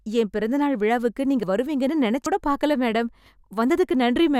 என் பிறந்த நாள் விழாவுக்கு நீங்க வருவீங்கன்னு நெனச்சுகூட பாக்கல மேடம்... வந்ததுக்கு நன்றி